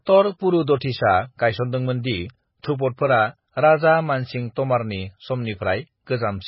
ड. पुरु दधीचआ गायसनदोंमोन दि ध्रुपदफोरा राजा मानसिं तमारनि समनिफ्राय गोजामसिन।